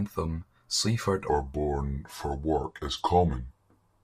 Grantham, Sleaford or Bourne for work is common.